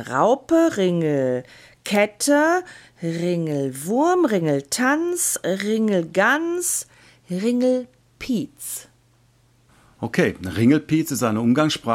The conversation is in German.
Raupe, Ringelkette, Ringelwurm, Ringeltanz, Ringelgans, Ringelpiez. Okay, Ringelpiez ist eine umgangssprachliche